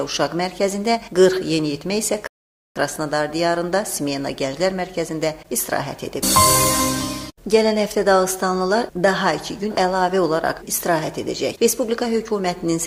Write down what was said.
uşaq mərkəzində, 40 yeniyetmə isə Krasnodar diyarında Smena gənclər mərkəzində istirahət edib. Müzik Gələn həftə Dağıstanlılar daha 2 gün əlavə olaraq istirahət edəcək. Respublika hökumətinin